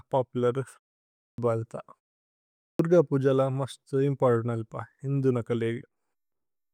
Popular അല്ത ദുര്ഗ। പുജല മസ്തു ഇമ്പജന അല്പ ഹിന്ദുന കലേഗ।